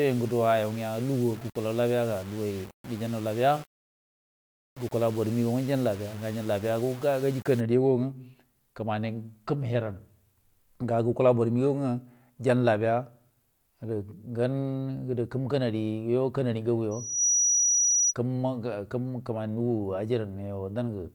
yoyu ngə dawayau gəa, lugu gulenlaw labiya ga duguay gəjannaw labiya, gau boru məgaw ngə jan labiya go ngwə gaji kanadiya go ngwə kəmənie kəmhərran ga gukula boru məgaw ngwə. Ja labiya rəgə gam, gərə kəm kəmani nugu ajarran